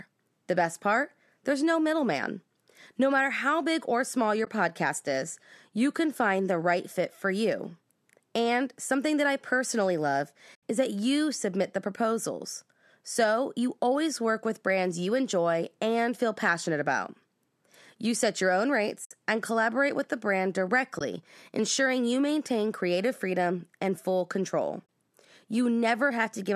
The best part? There's no middleman. No matter how big or small your podcast is, you can find the right fit for you. And something that I personally love is that you submit the proposals. So you always work with brands you enjoy and feel passionate about. You set your own rates and collaborate with the brand directly, ensuring you maintain creative freedom and full control. You never have to give